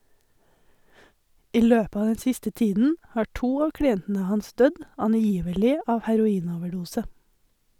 I løpet av den siste tiden har to av klientene hans dødd, angivelig av heroinoverdose.